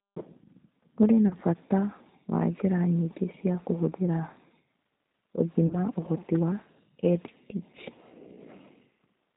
Kũrĩ na bata wa njĩra nyingĩ cia kũhũthĩra gũthima ũhoti wa EdTech.